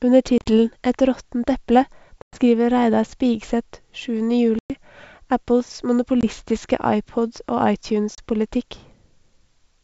Under tittelen "Et råttent eple" beskriver Reidar Spigseth sjuende juli Apples monopolistiske iPod- og iTunes-politikk.